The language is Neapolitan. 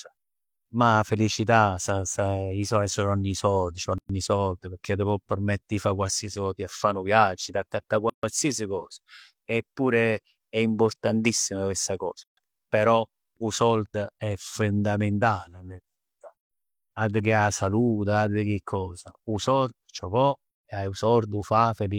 ma 'a felicità s- s- s' c' vonn 'e sord, pecchè t' può permettere 'e fa qualsiasi cosa. E t' jì a fa nu viaggio e t'accattà qualsiasi cosa e pure è importantissima questa cosa, però 'o sord è fondamentale. Altro che 'a salute, altro che 'e cos, 'o sord c' vò e 'o sord 'o fa 'a